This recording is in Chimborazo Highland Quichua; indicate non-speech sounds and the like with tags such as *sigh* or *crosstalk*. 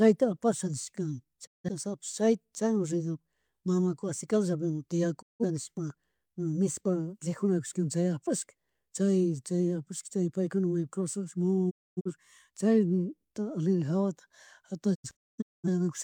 Chayta apasha nishka apash chayta chaymun rinkgapak mamaka wasi canllapimi tiyakunga nishpa *noise* nishpa rijuna kashka chay apashka chay apashka chaypa paykunamun may kawsahsh mama mikudor *noise* chay *noise* aleri jawata *noise* jatarish ña chayanakush